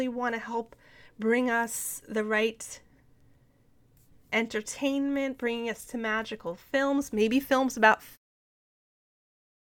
want to help bring us the right entertainment, bringing us to magical films, maybe films about fairies, or